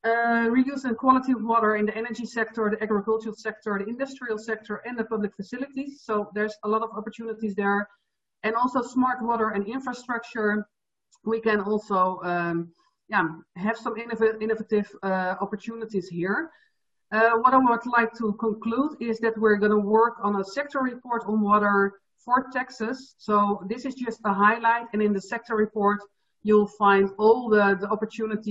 Uh, reuse and quality of water in the energy sector, the agricultural sector, the industrial sector, and the public facilities. So there's a lot of opportunities there, and also smart water and infrastructure. We can also um, yeah, have some innov innovative uh, opportunities here. Uh, what I would like to conclude is that we're going to work on a sector report on water for Texas. So this is just a highlight, and in the sector report, you'll find all the, the opportunities